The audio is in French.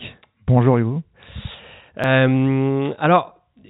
Bonjour vous. Euh, alors,